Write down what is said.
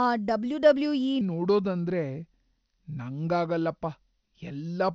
ಆ ಡಬ್ಲ್ಯೂ.ಡಬ್ಲ್ಯೂ.ಇ. ನೋಡೋದಂದ್ರೆ ನಂಗಾಗಲ್ಲಪ್ಪ, ಎಲ್ಲ